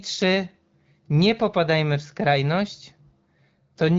trzy, nie popadajmy w skrajność. To nie